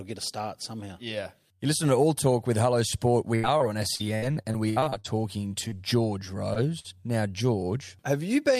get a start somehow yeah you listen to All Talk with Hello Sport. We are on SEN and we are talking to George Rose. Now, George. Have you been